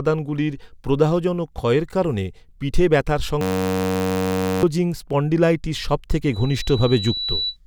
উপাদানগুলির প্রদাহজনক ক্ষয়ের কারণে পিঠে ব্যথার সঙ্গে অ্যানকিলোজিং স্পণ্ডিলাইটিস সবথেকে ঘনিষ্ঠভাবে যুক্ত।